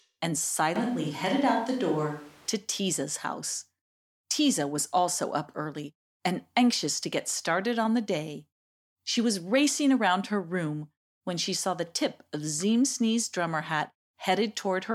and silently headed out the door to Tiza's house. Tiza was also up early and anxious to get started on the day. She was racing around her room when she saw the tip of Zeemsnee's drummer hat headed toward her